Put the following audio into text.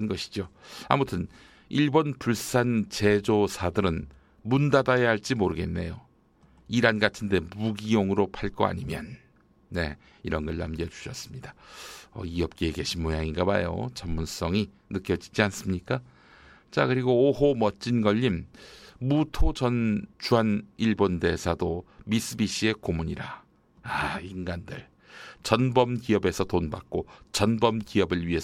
것이죠. 아무튼 일본 불산 제조사들은 문 닫아야 할지 모르겠네요. 이란 같은데 무기용으로 팔 거 아니면 네 이런 걸 남겨주셨습니다. 어, 이 업계에 계신 모양인가 봐요. 전문성이 느껴지지 않습니까? 자 그리고 5호 멋진 걸림 무토 전 주한 일본 대사도 미쓰비시의 고문이라. 아 인간들 전범 기업에서 돈 받고 전범 기업을 위해서